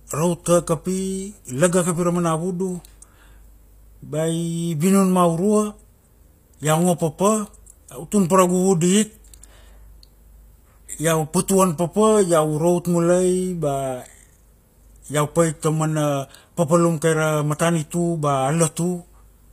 rout kakapi laga kapi amana vudu ba i vinun ma aurua iau ngo papa, tun pa ra aika vudu ik, iau patuan papa iau rout mulai ba, iau pait tamana papalum kaira matanitu ba a lotu,